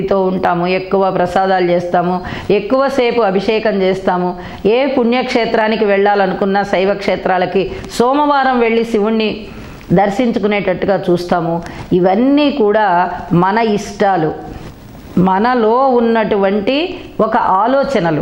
ఉంటాము ఎక్కువ ప్రసాదాలు చేస్తాము ఎక్కువసేపు అభిషేకం చేస్తాము ఏ పుణ్యక్షేత్రానికి వెళ్ళాలనుకున్నా శైవ క్షేత్రాలకి సోమవారం వెళ్ళి శివుణ్ణి దర్శించుకునేటట్టుగా చూస్తాము ఇవన్నీ కూడా మన ఇష్టాలు మనలో ఉన్నటువంటి ఒక ఆలోచనలు